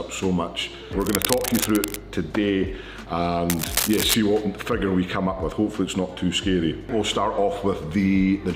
up so much. We're going to talk you through it today and yeah, see what figure we come up with. Hopefully it's not too scary. We'll start off with the, the